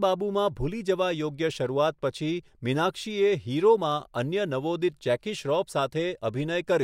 બાબુમાં ભૂલી જવા યોગ્ય શરૂઆત પછી મીનાક્ષીએ 'હીરો' માં અન્ય નવોદિત જેકી શ્રોફ સાથે અભિનય